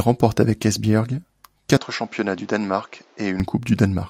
remporte avec Esbjerg quatre championnats du Danemark, et une Coupe du Danemark.